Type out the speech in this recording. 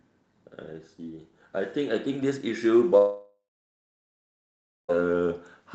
I see I think I think this issue boils err